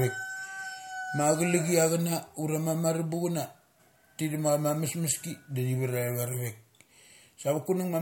Ma chalichia chana urama marabu chana, ti tum ma cha ma mesmeski, da thi var athava rovek. Sa va kunang ma